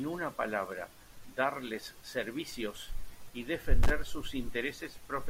una palabra, darles servicios y defender sus intereses